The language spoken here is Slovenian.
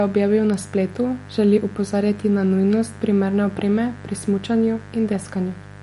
je objavil na spletu, želi opozarjati na nujnost primerne opreme pri smučanju in deskanju.